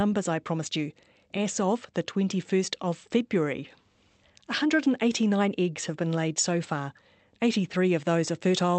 numbers I promised you, as of the 21st of February. 189 eggs have been laid so far. 83 of those are fertile,